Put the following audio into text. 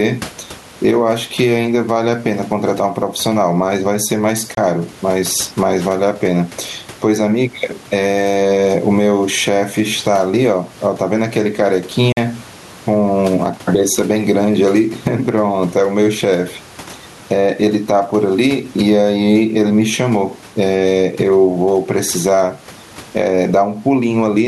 Eu acho que ainda vale a pena contratar um profissional, mas vai ser mais caro, mas, mas vale a pena. Pois, amiga, é, o meu chefe está ali, ó, ó, tá vendo aquele carequinha com a cabeça bem grande ali? Pronto, é o meu chefe. É, ele tá por ali e aí ele me chamou. É, eu vou precisar, é, dar um pulinho ali,